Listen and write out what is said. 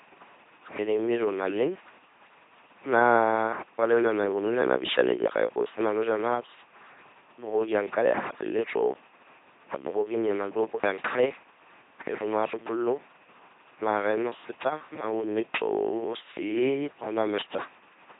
airemito naleng, naa ore enaa enaikununu ena pisha , nejia ake aiko sinanu tenaas , nabukoki enkare tele too , nabukokinyie naduoo puka enkare petum atubulu, naa kainosita , naunito osii onamirta .